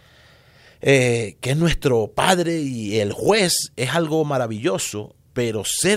eh, que es nuestro Padre y el juez, es algo maravilloso, pero ser